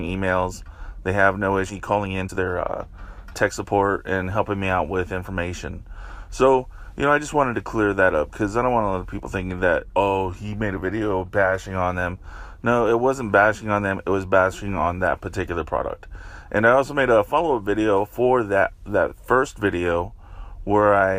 emails. They have no issues me calling into their uh, tech support and helping me out with information. So, you know, I just wanted to clear that up because I don't want a lot of people thinking that, oh, he made a video bashing on them. No, it wasn't bashing on them, it was bashing on that particular product. And I also made a follow up video for that, that first video where